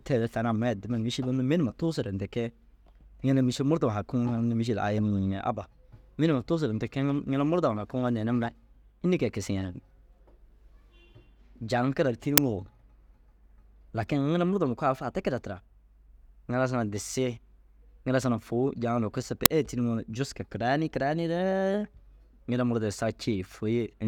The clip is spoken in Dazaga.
teere tani amii addima mîšil unnu mi numa tuusure nda kee ŋila mîšil murdom hakinoo na unnu mîšil ai mi num ni abba mi numa tuusire nda kee ŋila murdom ru hakiŋoo na inuu mire înni kee kisi yeniŋ? Jan kira ru tîniŋou lakin ŋila murdom koo au faatikire tira. Ŋila sunaa disii, ŋila fôu janum lokol sepe 1 tîniŋoo jûska karaanii karaanii ree ŋila murdee saa cê fôye